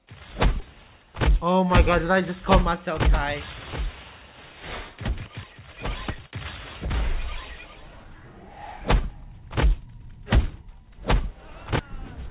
Oh my god, did I just call myself Kai?